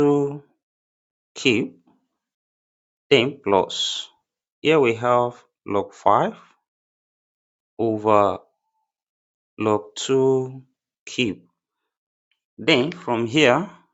2 cube then plus here we have log 5 over log 2 cube then from here